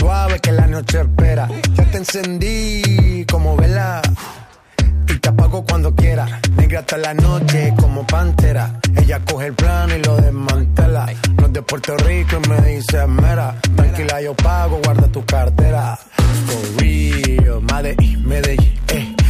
Suave que la noche espera. Ya te encendí como vela Y te apago cuando quiera. Negra hasta la noche como pantera. Ella coge el plano y lo desmantela. No es de Puerto Rico y me dice mera. Tranquila, yo pago, guarda tu cartera. For real, y Medellín, eh.